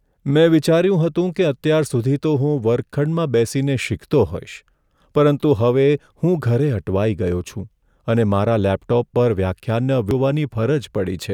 મેં વિચાર્યું હતું કે અત્યાર સુધી તો હું વર્ગખંડમાં બેસીને શીખતો હોઈશ, પરંતુ હવે હું ઘરે અટવાઈ ગયો છું અને મારા લેપટોપ પર વ્યાખ્યાનના જોવાની ફરજ પડી છે.